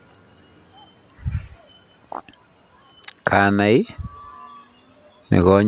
Kanai